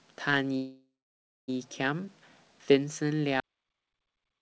Tan Ean Kiam Vincent Leow